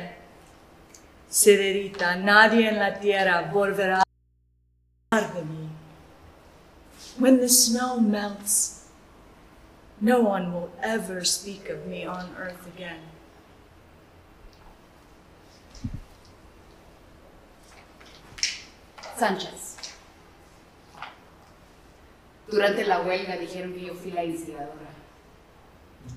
se derrita, nadie en la tierra volverá hablar de mí. When the snow melts, no one will ever speak of me on earth again. Sánchez. Durante la huelga dijeron que yo fui la instigadora.